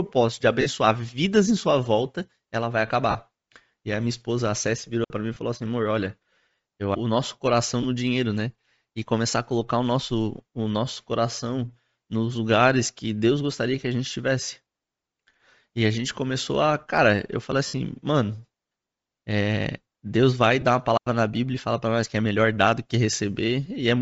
propósito de abençoar vidas em sua volta, ela vai acabar. E aí minha esposa, a Cess, virou para mim e falou assim: amor, olha, eu, o nosso coração no dinheiro, né? E começar a colocar o nosso, o nosso coração nos lugares que Deus gostaria que a gente tivesse E a gente começou a. Cara, eu falei assim, mano, é, Deus vai dar uma palavra na Bíblia e fala para nós que é melhor dar do que receber, e é